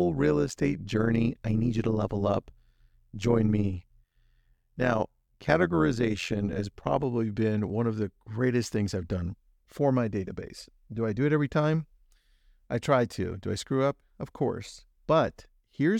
real estate journey. I need you to level up. Join me. Now, categorization has probably been one of the greatest things I've done for my database. Do I do it every time? I try to. Do I screw up? Of course. But here's